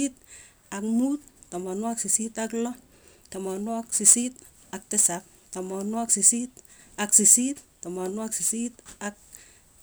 ak muut, tamanwogik sisiit ak loo, tamanwogik sisiit ak tisap, tamanwogik sisiit ak sisiit, tamanwogik sisiit